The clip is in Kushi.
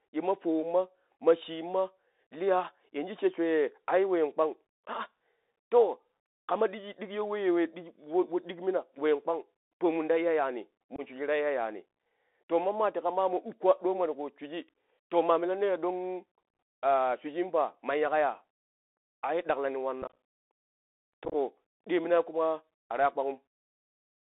ye ma fowon ma ma sheen ma hya yenju she shwee yee ai ween kpang aa to kama ɗiki ɗikyo wee we we ɗik mina ween kpang pomun ta iya yaani mon shwiji ta iya yaani to mammaa teƙa to mammaa teƙa mo ukko aɗoma ti ku shwiji to ma milannee a doo shwijim paa man ya ka yaa ai ɗaklani wanna to diyo mina kuwa a ta ya kpangum